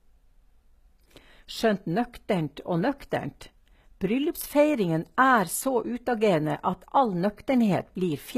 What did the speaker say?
Skjønt nøkternt og nøkternt - bryllupsfeiringen er så utagerende at all nøkternhet blir